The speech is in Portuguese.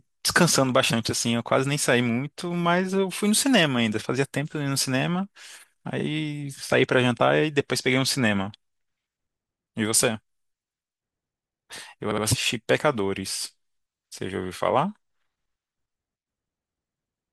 descansando bastante, assim. Eu quase nem saí muito, mas eu fui no cinema ainda. Fazia tempo que eu não ia no cinema. Aí saí pra jantar e depois peguei um cinema. E você? Eu assisti Pecadores. Você já ouviu falar?